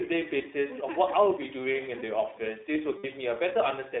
day basis of what I would be doing in the office this will give me a better understanding